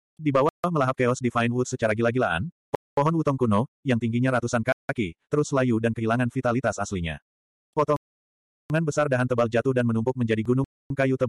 Di bawah melahap Chaos Divine Wood secara gila-gilaan, pohon utong kuno, yang tingginya ratusan kaki, terus layu dan kehilangan vitalitas aslinya. Potongan besar dahan tebal jatuh dan menumpuk menjadi gunung kayu